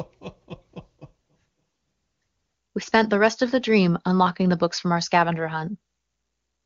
we spent the rest of the dream unlocking the books from our scavenger hunt.